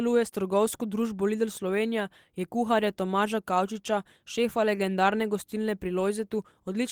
sodeluje s trgovsko družbo Lidl Slovenija, je kuharja Tomaža Kavčiča, šefa legendarne Gostilne pri Lojzetu, odlično